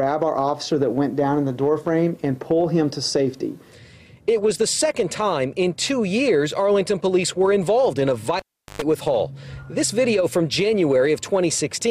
grab our officer that went down in the doorframe and pull him to safety. It was the second time in two years Arlington police were involved in a violent with Hall. This video from January of 2016